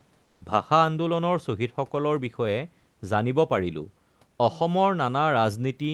ভাষা আন্দোলনৰ শ্বহীদসকলৰ বিষয়ে জানিব পাৰিলোঁ, অসমৰ নানা ৰাজনীতি